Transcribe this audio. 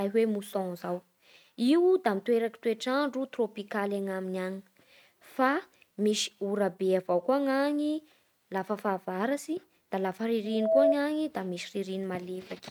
hoe mousson izao. Io da miteraky toetr'andro trôpikaly agnaminy any. Fa misy ora be avao koa agnany lafa fahavaratsy da lafa ririny kosa ny agny da misy ririny malefaky.